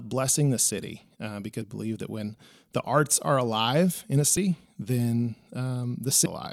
blessing the city uh, because believe that when the arts are alive in a city, then um, the city alive